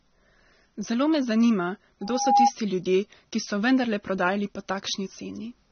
Zelo me zanima, kdo so tisti ljudje, ki so vendarle prodajali po takšni ceni?